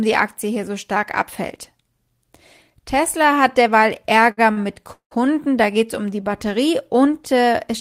die Aktie hier so stark abfällt. Tesla hat derweil Ärger mit Kunden, da geht es um die Batterie und äh, es